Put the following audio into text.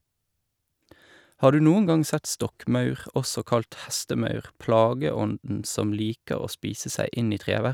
Har du noen gang sett stokkmaur, også kalt hestemaur, plageånden som liker å spise seg inn i treverket?